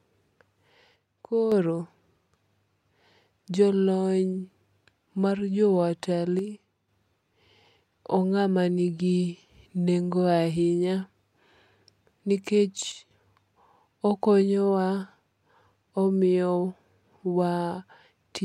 Koro jolony mar jo watalii ong'ama ni gi nengo ahinya nikech okonyo wa omiyo wa